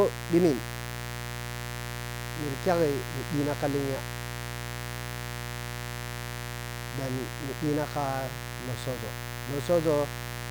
ɗhimini niri kyak ni dhina ka lenya ɗan ni dhinakaka lotsooȝo lotsooȝo